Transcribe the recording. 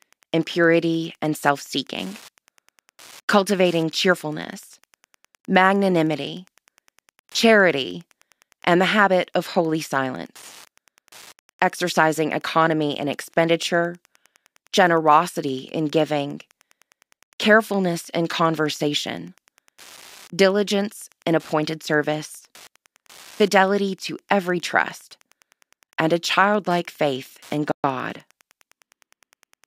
impurity, and self seeking, cultivating cheerfulness, magnanimity, charity, and the habit of holy silence, exercising economy in expenditure, generosity in giving, carefulness in conversation, diligence in appointed service, fidelity to every trust, and a childlike faith in God.